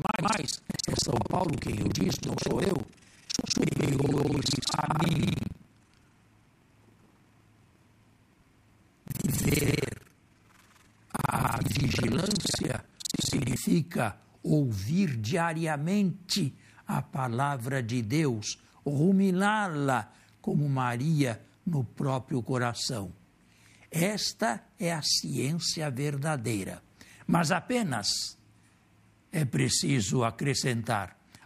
demais, é São Paulo quem eu disse, não sou eu, superiores a mim. Viver a vigilância significa ouvir diariamente a palavra de Deus, ruminá-la como Maria no próprio coração. Esta é a ciência verdadeira. Mas apenas, é preciso acrescentar,